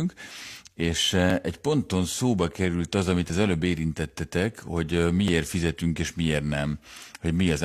és egy ponton szóba került az, amit az előbb érintettetek, hogy miért fizetünk és miért nem, hogy mi az